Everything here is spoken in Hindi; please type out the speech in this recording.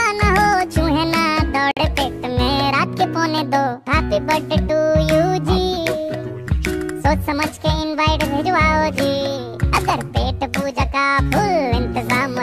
मंगवाना हो चूहे ना दौड़े पेट में रात के पौने दो हैप्पी बर्थडे टू यू जी सोच समझ के इनवाइट भिजवाओ जी अगर पेट पूजा का फुल इंतजाम